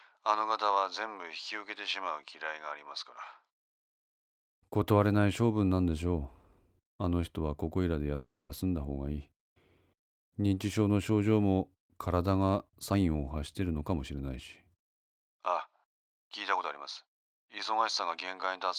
あの方は全部引き受けてしまう嫌いがありますから。断れない性分なんでしょう。あの人はここいらで休んだ方がいい。認知症の症状も体がサインを発してるのかもしれないし。ああ、聞いたことあります。忙しさが限界に達